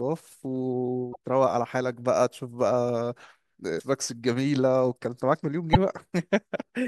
نضاف وتروق على حالك بقى تشوف بقى باكس الجميلة والكلام ده معاك مليون بقى